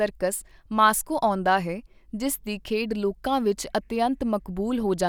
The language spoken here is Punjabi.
ਸਰਕਸ ਮਾਸਕੋ ਆਉਂਦਾ ਹੈ, ਜਿਸ ਦੀ ਖੇਡ ਲੋਕਾਂ ਵਿਚ ਅਤਿਅੰਤ ਮਕਬੂਲ ਹੋ